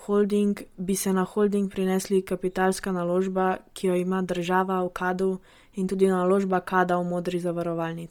holding bi se na holding prenesli kapitalska naložba, ki jo ima država v Kadu, in tudi naložba Kada v Modri zavarovalnici.